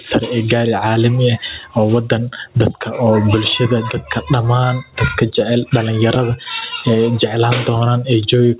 sare gaari oo caalami, oo dadka damaan dalinyarada jeclaan doonan aay joogi